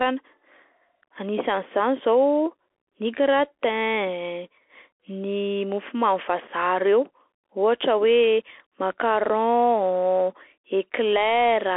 anisan'izany izao ny gratin, ny mofomamy vazaha ireny, ohatra hoe: macaron, éclair a,